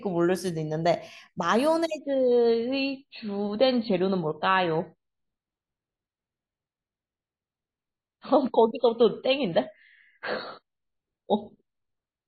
있고 모를 수도 있는데 마요네즈의 주된 재료는 뭘까요? 거기서부터 땡인데? 어,